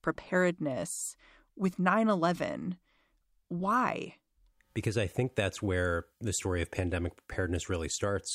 preparedness with 9 11. Why? Because I think that's where the story of pandemic preparedness really starts